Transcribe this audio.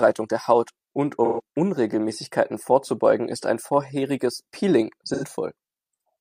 der Haut und um Unregelmäßigkeiten vorzubeugen, ist ein vorheriges Peeling sinnvoll.